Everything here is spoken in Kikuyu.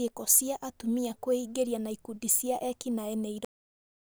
ciĩko cia atumia kwĩingĩria na ikundi cia eki naĩ niirongerereka